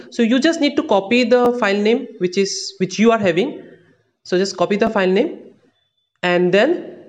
so you just need to copy the file name which is which you are having so just copy the file name and then